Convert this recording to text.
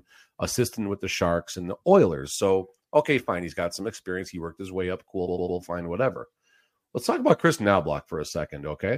assistant with the Sharks and the Oilers. So, okay, fine. He's got some experience. He worked his way up. Cool, fine, whatever. Let's talk about Kris Knoblauch for a second, okay?